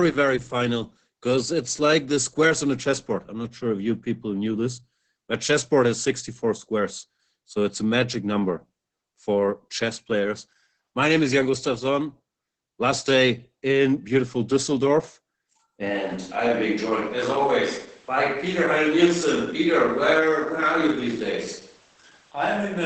very final, because it's like the squares on a chessboard. I'm not sure if you people knew this, but chessboard has 64 squares. So it's a magic number for chess players. My name is Jan Gustafsson. Last day in beautiful Düsseldorf. And I am being joined, as always, by Peter Heine Nielsen. Peter, where where are you these days? I'm in